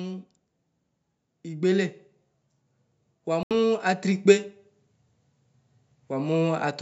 ɩgbele wamʋ atrɩkpe wamʋ